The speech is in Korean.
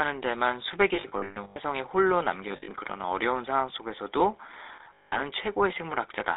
데만 수백 일이 걸리는 화성에 홀로 남겨진 그런 어려운 상황 속에서도 나는 최고의 식물학자다.